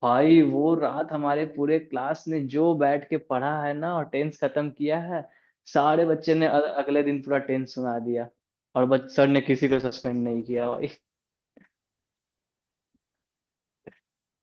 भाई वो रात हमारे पूरे क्लास ने जो बैठ के पढ़ा है ना और टेंस खत्म किया है सारे बच्चे ने अ- अगले दिन पूरा टेंस सुना दिया और बच सर ने किसी को सस्पेंड नहीं किया भाई